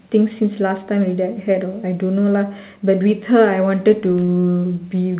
think since last time already I had or I don't know lah but with her I wanted to be